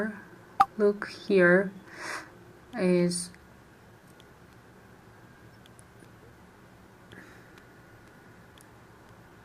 look here is